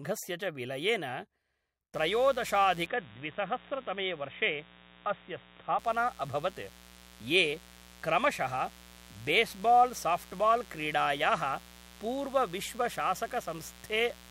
च विलयेन त्रयोदशाधिकद्विसहस्रतमे वर्षे अस्य स्थापना अभवत्, ये क्रमशः बेस्बाल्साफ़्ट्बाल्क्रीडायाः पूर्वविश्वशासकसंस्थे